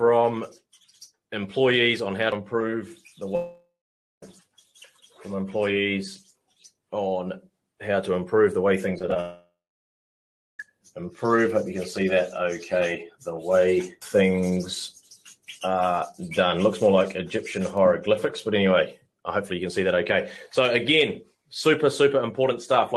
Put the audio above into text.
from employees on how to improve the way From employees on how to improve the way things are done, improve. Hope you can see that okay, the way things are done. Looks more like Egyptian hieroglyphics, but anyway, hopefully you can see that okay. So again, super, super important stuff.